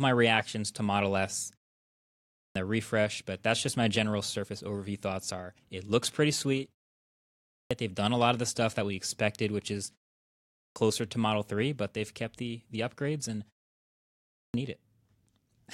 my reactions to Model S the refresh, but that's just my general surface overview thoughts are. It looks pretty sweet. it. They've done a lot of the stuff that we expected, which is closer to Model 3, but they've kept the, the upgrades and need it.